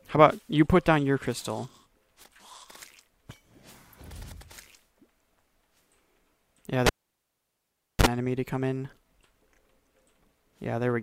How about you put down your crystal? Yeah, there enemy to come in. Yeah, there we